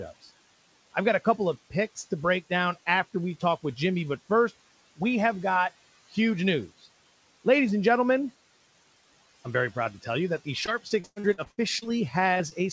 I've got a couple of picks to break down after we talk with Jimmy, but first, we have got huge news. Ladies and gentlemen, I'm very proud to tell you that the Sharp 600 officially has a